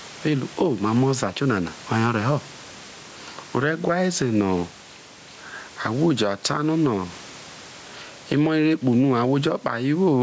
ove ru o̱ omamo oza tiona o̱ oye o̱ reho o̱ re whae zeno ahwojo a tu no̱ no no̱ emo rai re kpoho unuwoi ohwojo̱ kpoho̱ aye woho